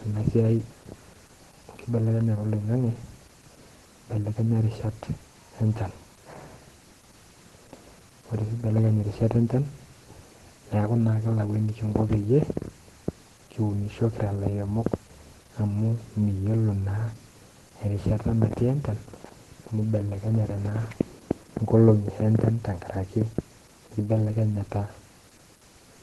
ena siai enkibelekenyata oloing'ang'e ibelekenya irishat enchan ore piibelekeny irishat enchan neeku naa kilau enikinko peyie kiunisho kira ilairemok amu miyiolo naa erishata natii enchan amu ibelekenyate naa nkolong'i enchan tenkaraki enkibelekenyata